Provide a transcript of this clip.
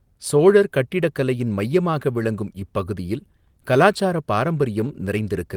சோழர் கட்டிடக்கலையின் மையமாக விளங்கும் இப்பகுதியில் கலாசார பாரம்பரியம் நிறைந்திருக்கிறது.